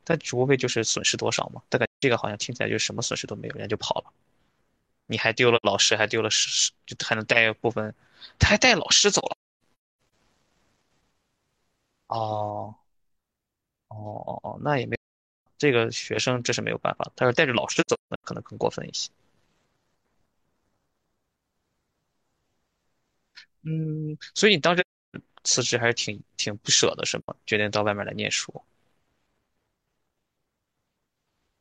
但只无非就是损失多少嘛。他感这个好像听起来就是什么损失都没有，人家就跑了，你还丢了老师，还丢了师，就还能带部分，他还带老师走了。哦哦哦哦，那也没这个学生这是没有办法，他要是带着老师走，那可能更过分一些。嗯，所以你当时儿辞职还是挺挺不舍的，是吗？决定到外面来念书。